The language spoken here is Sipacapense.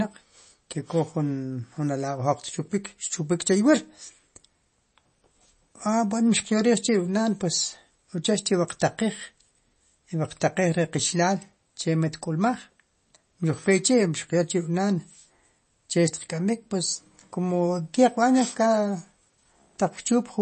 wnaq ke k'o jun jun alab' jroq tchupik xchupik cha' iwir a buen mixkyol rij chi' ruk' nan pues uche' xkubeqtaqij xkubeqtaqij ri kichlaal che mitikk'ulmaaj mixujpek'chi mi xqyol k'chi' ruk' naan che xtqk'amik pues kumo ke qb'an k'a taq kchup ju